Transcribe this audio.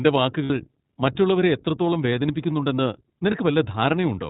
വാക്കുകൾ മറ്റുള്ളവരെ എത്രത്തോളം വേദനിപ്പിക്കുന്നുണ്ടെന്ന് നിനക്ക് വല്ല ധാരണയും ഉണ്ടോ?